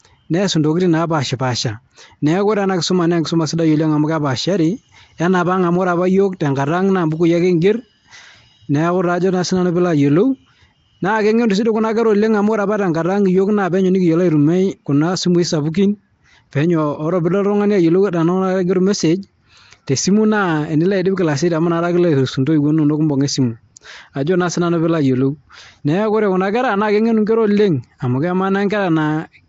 neas ntokitin napashipasha neeku ore ena kisuma naa kisidai amu kepasharii enapang amu ebukui apake kigero neeku kengenu kuna kera oleng amu ore apa tenkata ang naa penyo nikiyiolo aitumia Kuna simui sapukin ore pilo oltung'ani ayiolou aigero ormesej tesimu naa tenilo audio class eight amu enakata kipuo ntoiwuo airuhusu ebunga esimu neeku ore Kuna naa kengenu oleng amu emaa naa Nkera